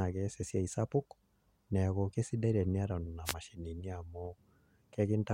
keas esiai sapuk neeku esidai teniata nena mashinini amu kekitayu